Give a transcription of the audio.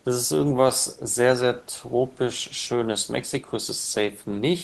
das ist irgendwas sehr, sehr tropisch Schönes. Mexiko ist es safe nicht.